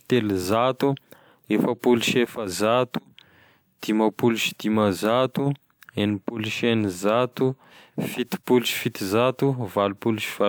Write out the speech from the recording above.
telozato, efapolo sy efazato, dimampolo sy dimazato, enipolo sy enizato, fitopolo sy fitozato, valopolo sy